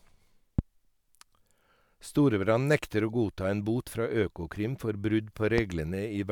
Storebrand nekter å godta en bot fra Økokrim for brudd på reglene i